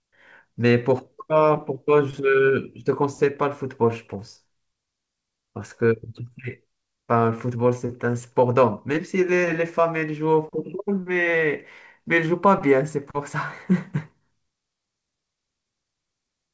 Mais pourquoi, pourquoi je ne te conseille pas le football, je pense. Parce que Enfin, le football, c'est un sport d'homme. Même si les, les femmes, elles jouent au football, mais, mais elles jouent pas bien, c'est pour ça.